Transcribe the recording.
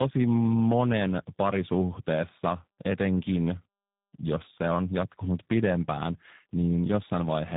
tosi monen parisuhteessa etenkin – jos se on jatkunut pidempään, niin jossain